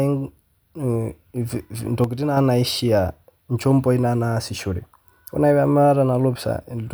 ntokitin naii naishaa, nchomboi naa naasishore, ore naa enemeeta lopisaa